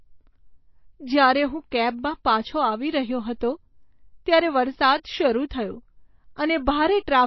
જ્યારે હું કેબમાં પાછો આવી રહ્યો હતો, ત્યારે વરસાદ શરૂ થયો અને ભારે